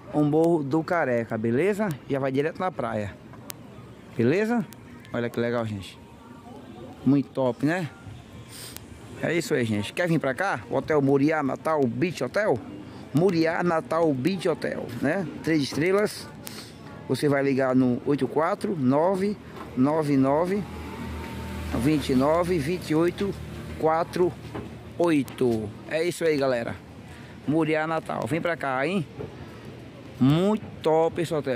o Morro do Careca, beleza? Já vai direto na praia. Beleza? Olha que legal, gente. Muito top, né? É isso aí, gente. Quer vir pra cá? O Hotel Muriá Natal Beach Hotel? Muriá Natal Beach Hotel, né? Três estrelas. Você vai ligar no 849 99 29 28 48. É isso aí, galera. Muriá Natal. Vem pra cá, hein? Muito top esse hotel,